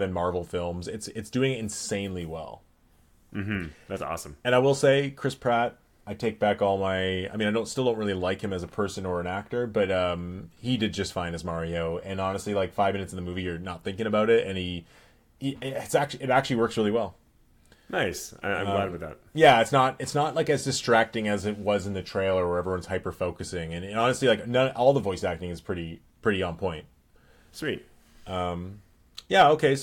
than Marvel films. It's it's doing insanely well. Mm-hmm. That's awesome. And I will say, Chris Pratt, I take back all my. I mean, I don't still don't really like him as a person or an actor, but um, he did just fine as Mario. And honestly, like five minutes in the movie, you're not thinking about it, and he, he it's actually it actually works really well. Nice. I, am um, glad with that. Yeah, it's not it's not like as distracting as it was in the trailer where everyone's hyper focusing, and, and, honestly, like none, all the voice acting is pretty pretty on point. Sweet. Um, yeah. Okay.